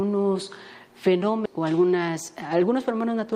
algunos fenómenos o algunas, algunos fenómenos